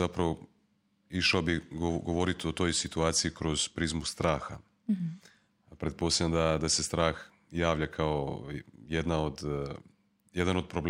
zapravo, išao bi govoriti o toj situaciji kroz prizmu straha. Mhm. Pretpostavljam da, da se strah javlja kao jedna e, jedan od problema